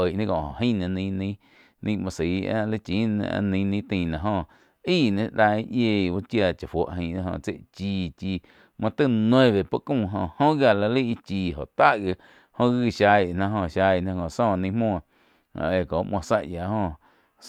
oih có jo jain na naih muoh zaih áh li chin ná áh ni tina joh ain na yieh uh chiá yieh uh chía cha fuo jain tsi chi-chi muo taih nuevo puo caum joh oh gia la laih chih jo ta gi oh gi zhai na zhai sóh ni muoh óh éh có muoh záh yiá joh